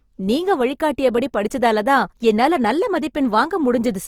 நீங்க வழிகாட்டியபடி படிச்சதாலதான் என்னால நல்ல மதிப்பெண் வாங்க முடிஞ்து